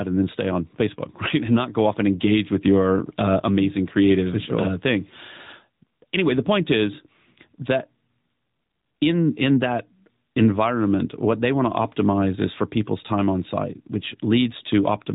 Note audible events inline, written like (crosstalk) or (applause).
and then stay on Facebook, (laughs) right, and not go off and engage with your uh, amazing creative sure. uh, thing. Anyway, the point is that in in that environment, what they want to optimize is for people's time on site, which leads to